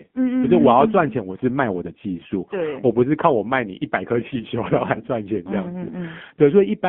嗯嗯，就是我要赚钱，我是卖我的技术。对，我不是靠我卖你一百颗气球然后来赚钱这样子。嗯嗯，对，所以一般